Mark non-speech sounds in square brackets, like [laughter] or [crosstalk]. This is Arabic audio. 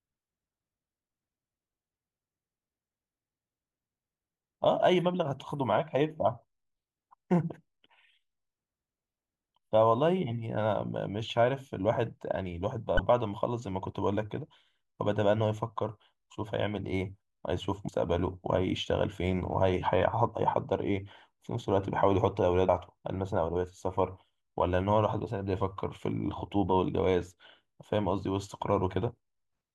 اه اي مبلغ هتاخده معاك هينفع [laughs] فوالله يعني انا م- مش عارف الواحد يعني الواحد بقى بعد ما خلص زي ما كنت بقول لك كده فبدأ بقى ان هو يفكر يشوف هيعمل ايه هيشوف مستقبله وهيشتغل فين وهيحضر ايه في نفس الوقت بيحاول يحط الاولويات بتاعته هل مثلا اولوية السفر ولا ان هو الواحد مثلا يبدأ يفكر في الخطوبة والجواز فاهم قصدي واستقرار وكده